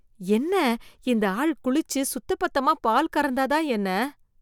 என்ன இந்த ஆள் குளிச்சு சுத்தபத்தமா பால் கறந்தாதான் என்ன?